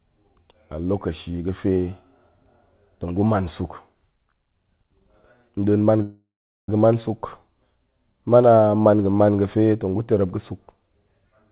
a lokashi ga̱ fe tong gu man suk. nɗin man ga̱ man suk, man a man ga̱ man ga̱ fe tong gu terep ga̱ suk